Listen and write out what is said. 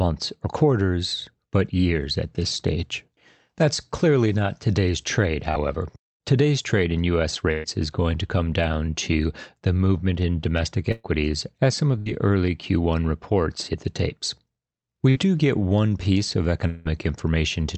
months or quarters, but years at this stage. That's clearly not today's trade, however. Today's trade in U.S. rates is going to come down to the movement in domestic equities as some of the early Q1 reports hit the tapes. We do get one piece of economic information